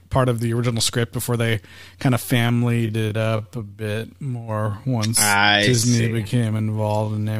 part of the original script before they kind of familyed it up a bit more once I Disney see. became involved in